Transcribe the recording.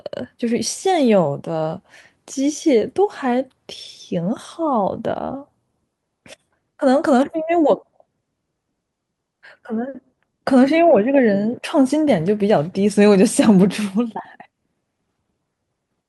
呃就是现有的机械都还挺好的。可能可能是因为我，可能是因为我这个人创新点就比较低，所以我就想不出来。